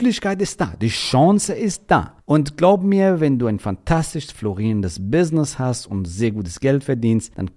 Möglichkeit ist da, die Chance ist da. Und glaub mir, wenn du ein fantastisch florierendes Business hast und sehr gutes Geld verdienst, dann